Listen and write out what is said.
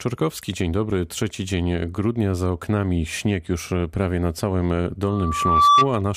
Wieczorkowski, dzień dobry. Trzeci dzień grudnia za oknami, śnieg już prawie na całym Dolnym Śląsku, a